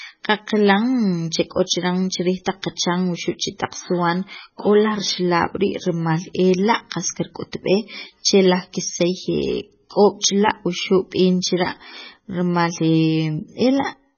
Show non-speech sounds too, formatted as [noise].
[hesitation] qaqilan che k'o chiran [noise] chi riij taq qachan wuxu' chi' taq suwan [noise] k'o laj rixalab' rii' rimal ela' qas kirk'utb'ej che laj kisey k'ob' chira' wuxu' b'in chira' rimal [hesitation] ela'